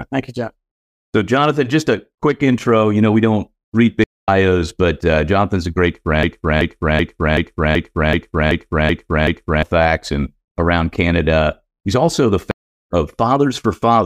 Thank you, Jeff. So, Jonathan, just a quick intro. You know, we don't read big bios, but uh, Jonathan's a great friend. Halifax and around Canada. He's also the of Fathers for Fathers,